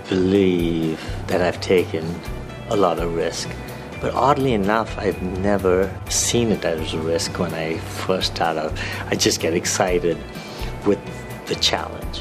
believe that I've taken a lot of risk, but oddly enough, I've never seen it as a risk when I first started. I just get excited with the challenge.